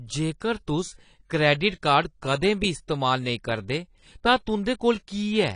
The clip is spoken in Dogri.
जेकर तुस क्रैडिट कार्ड कदें बी इस्तेमाल नेईं करदे तां तुंʼदे कोल की ऐ?